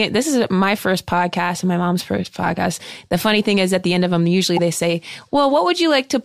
this is my first podcast and my mom's first podcast. The funny thing is at the end of them usually they say, "Well, what would you like to